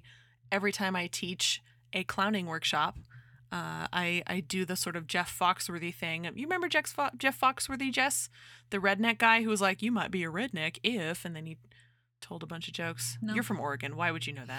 every time I teach a clowning workshop, uh, I I do the sort of Jeff Foxworthy thing. You remember Jeff Fo- Jeff Foxworthy, Jess, the redneck guy who was like, "You might be a redneck if," and then he told a bunch of jokes. No. You're from Oregon. Why would you know that?